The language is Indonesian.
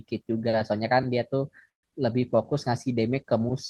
dikit juga. Soalnya kan dia tuh lebih fokus ngasih damage ke musuh